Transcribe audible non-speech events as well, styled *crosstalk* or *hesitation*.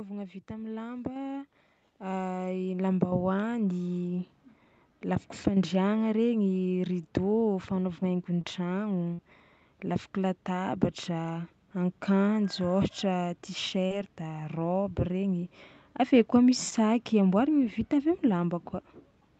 Fitaovagna vita am'lamba: *hesitation* i lambahoany, lafika fandriagna regny, rideau, fagnanaovana haingon-tragno, lafiky latabatra, akanjo ôhatra t-shirt a, raby regny; avy eo koa misy saky amboarigny vita avy am'lamba koa.